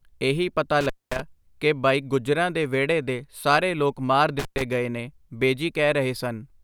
ਇਹੀ ਪਤਾ ਕਿ ਬਈ ਗੁੱਜਰਾਂ ਦੇ ਵਿਹੜੇ ਦੇ ਸਾਰੇ ਲੋਕ ਮਾਰ ਦਿੱਤੇ ਗਏ ਨੇ, ਬੇਜੀ ਕਹਿ ਰਹੇ ਸਨ.